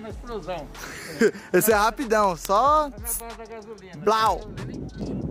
na explosão. esse é rapidão, só... É gasolina. Blau!